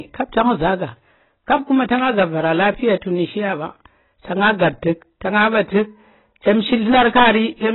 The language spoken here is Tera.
kap tang zagha kap tu̱k ta nga gap vara lafiya (mum dong) tun nu̱ shiya ɓa, ta nga gap tu̱k ta nga ɓa tu̱k chem shi nllu̱nar kaari chem